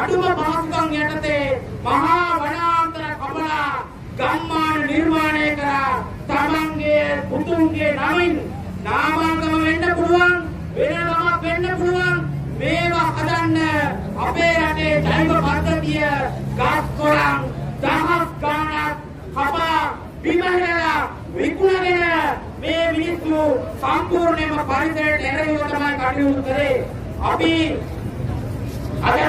අඩුම පහසුකම් යටතේ මහා වනාන්තර කපලා ගම්මාන නිර්මාණය කරා තමන්ගේ පුතුන්ගේ නමින් නාමන් අපේ රටේ ජෛව පද්ධතිය ගස් කොළන් දහස් ගාණක් කපා විමහරලා විකුණගෙන මේ මිනිස්සු සම්පූර්ණයෙන්ම පරිසරයට එරෙහිව තමයි කටයුතු කරේ. අපි අද